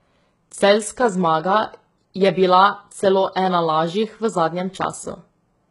Celjska zmaga je bila celo ena lažjih v zadnjem času.